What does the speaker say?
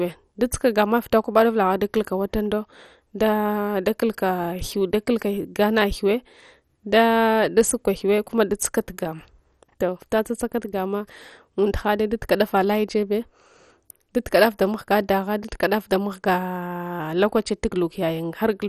datska gana vita hahad kulaba avlagla ma datska wata ndo da daklka hiwe da kika gana hiwe da sukka hiwe datska kuwa da tsatsaka gama to vita tsatsa kat gama umula shude dadkat daffa laya jeba daka daf damgha dagh dadaka daf damgha lokachi taghuk nayi har glf